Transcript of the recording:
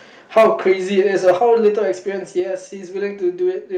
how crazy it is or how little experience he has he's willing to do it you